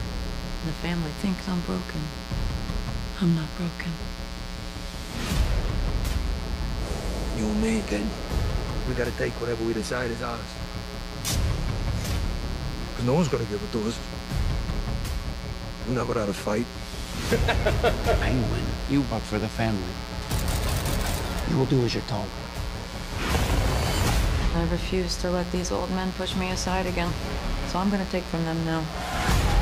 The family thinks I'm broken. I'm not broken. You and me, kid. We gotta take whatever we decide is ours. Cause no one's gonna give it to us. We're not without a fight. Penguin, you work for the family. You will do as you're told. I refuse to let these old men push me aside again. So I'm gonna take from them now.